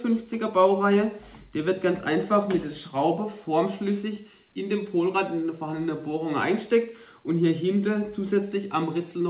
M54er Baureihe, der wird ganz einfach mit der Schraube formschlüssig in dem Polrad in eine vorhandene Bohrung eingesteckt und hier hinten zusätzlich am Ritzel